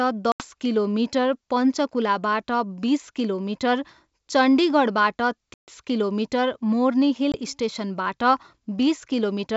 दस किलोमिटर, पञ्चकुलाबाट बिस किलोमिटर, चण्डीगढबाट तिस किलोमिटर, मोर्नी हिल स्टेसनबाट बिस किलोमिटर